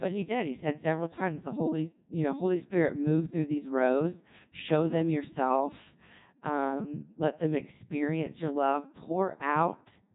But he did. He said several times, the Holy, you know, Holy Spirit, move through these rows, show them yourself, um, let them experience your love, pour out